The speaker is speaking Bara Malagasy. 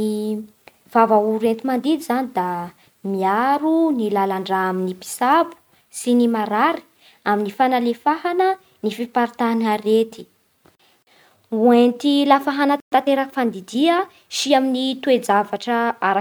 Ny vava-oro enti-mandidy zany da miaro ny lalan-drà gne mpitsabo sy ny marary amin'ny fanalefahana ny fifamparitahan'arety. Oenty lafa hanatanteraka fandidia sy amin'ny toe-javatra